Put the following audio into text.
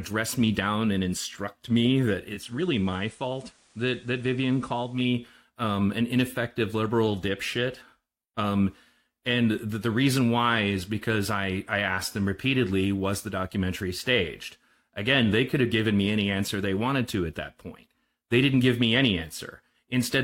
of dress me down and instruct me that it's really my fault that that Vivian called me um, an ineffective liberal dipshit. Um, and the, the reason why is because I, I asked them repeatedly was the documentary staged again they could have given me any answer they wanted to at that point they didn't give me any answer instead